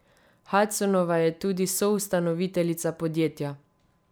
Hudsonova je tudi soustanoviteljica podjetja.